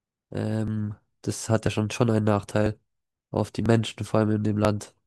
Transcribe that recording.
Ähm, das hat ja schon schon einen Nachteil auf die Menschen, vor allem in dem Land.